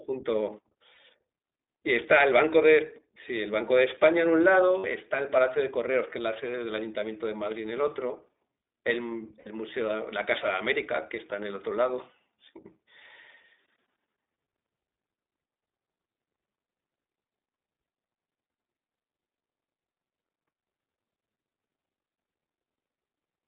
conjunto. Y está el Banco de, sí, el Banco de España en un lado, está el Palacio de Correos, que es la sede del Ayuntamiento de Madrid en el otro, el, el Museo de la Casa de América, que está en el otro lado.